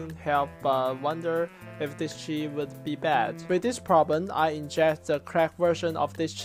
help but wonder if this chi would be bad. With this problem, I inject the cracked version of this